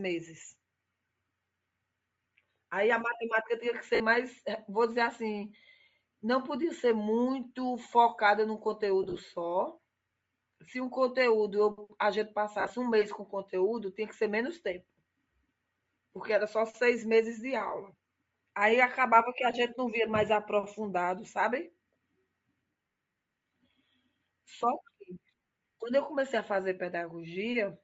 meses. Aí a matemática tinha que ser mais, eh, vou dizer assim, não podia ser muito focada num conteúdo só. Se um conteúdo, eu- a gente passasse um mês com o conteúdo, tinha que ser menos tempo, porque era só seis meses de aula. Aí acabava que a gente não via mais aprofundado, sabe? Só quando eu comecei a fazer pedagogia,